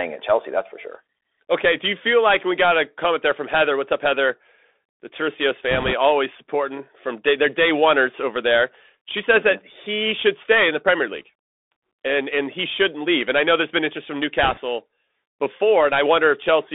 at Chelsea. That's for sure. Okay. Do you feel like we got a comment there from Heather? What's up, Heather? The Tercios family always supporting from day, they're day oneers over there. She says mm-hmm. that he should stay in the Premier League and and he shouldn't leave. And I know there's been interest from Newcastle before, and I wonder if Chelsea's